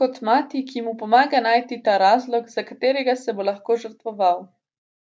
kot mati, ki mu pomaga najti ta razlog, za katerega se bo lahko žrtvoval.